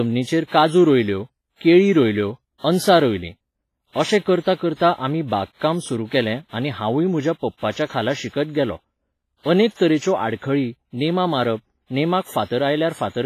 जमनीचेर काजू रोयल्यो, केळी रोयल्यो, अनसां रोयलीं. अशें करतां करतां आमी बाग काम सुरू केलें आनी हांवूय म्हज्या पप्पाच्या खाला शिकत गेलों. अनेक तरेच्यो आडखळी, नेमां मारप, नेमाक फातर आयल्यार फातर